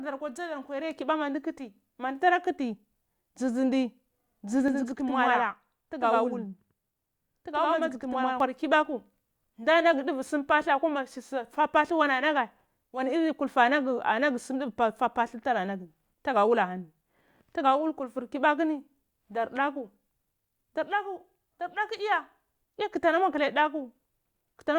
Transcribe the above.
akwa dza dar nkwar yar krbaku mandi kuti mandu tara kuti ɗzu zindi dzu kuti mwala tugu wul ni tugada wol ni dzu kuti nkwar kibakul nda nagu duva sum palu akwa poh pulu wand naghe wani iyil kolfa ra alaghe kulfu fah paldlu tidara naguni tuga wul ahanuni tuga wul kurfur kibako dar daku dar dae u iya iya kuti alamva kulai daku huti